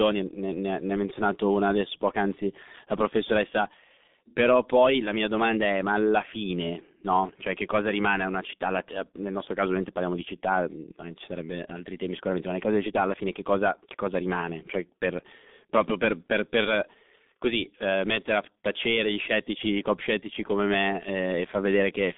ne, ne, ne ha menzionato una adesso poc'anzi la professoressa però poi la mia domanda è, ma alla fine, no? Cioè che cosa rimane a una città? La, eh, nel nostro caso ovviamente parliamo di città, mm, eh, ci sarebbero altri temi sicuramente, ma nel caso di città alla fine che cosa, che cosa rimane? Cioè per, proprio per, per, per così eh, mettere a tacere gli scettici, i cop scettici come me eh, e far vedere che